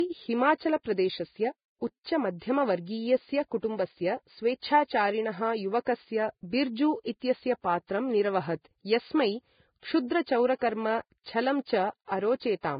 हिमाचलप्रदेशस्य उच्चमध्यमवर्गीयस्य कुटुम्बस्य स्वेच्छाचारिणः युवकस्य बिर्जु इत्यस्य पात्रं निरवहत् यस्मै क्षुद्रचौरकर्म, छलं च अरोचेताम्।